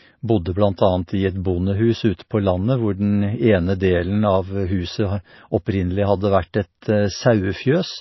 bodde blant annet i et bondehus ute på landet hvor den ene delen av huset ha opprinnelig hadde vært et sauefjøs.